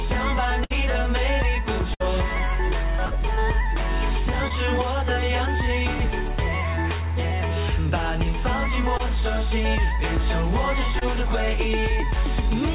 我的手心变成我专属的回忆，命